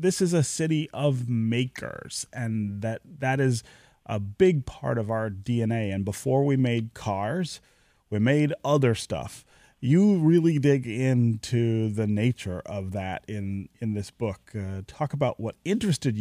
is a city of makers, and that that is a big part of our DNA. And before we made cars, we made other stuff. You really dig into the nature of that in in this book. Uh, talk about what interested